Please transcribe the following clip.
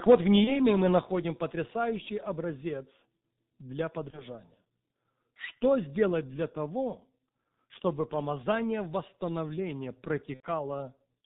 вот, в Ниеме мы находим потрясающий образец для подражания. Что сделать для того, чтобы помазание восстановления протекало